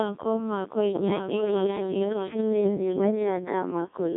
ko magoi yaak eng katononchinet nebo Chadema ko